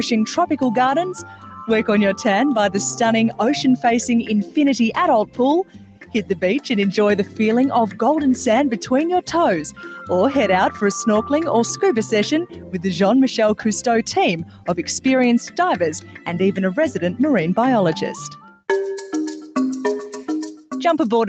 tropical gardens, work on your tan by the stunning ocean facing Infinity Adult Pool, hit the beach and enjoy the feeling of golden sand between your toes, or head out for a snorkeling or scuba session with the Jean Michel Cousteau team of experienced divers and even a resident marine biologist. Jump aboard